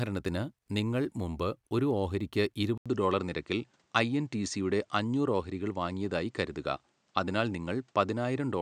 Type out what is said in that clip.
ഉദാഹരണത്തിന്, നിങ്ങൾ മുമ്പ് ഒരു ഓഹരിക്ക് ഇരുപത് ഡോളർ നിരക്കിൽ ഐഎൻടിസിയുടെ അഞ്ഞൂറ് ഓഹരികൾ വാങ്ങിയതായി കരുതുക, അതിനാൽ നിങ്ങൾ പതിനായിരം